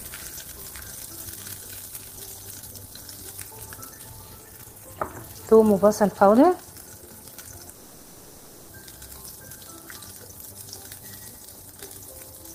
ثوم وبصل باودر